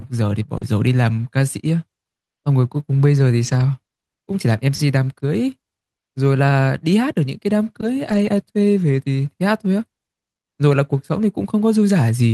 dở thì bỏ dở đi làm ca sĩ á, xong rồi cuối cùng bây giờ thì sao, cũng chỉ làm MC đám cưới, rồi là đi hát ở những cái đám cưới ai ai thuê về thì, thì hát thôi á, rồi là cuộc sống thì cũng không có dư dả gì.